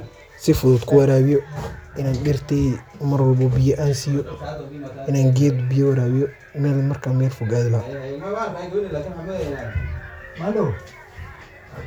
sifudud kuwarabiyo ,ina beerteyda marwalbo biyo an siiyo, ina geed biiyo wara biiyo ina marka meel fog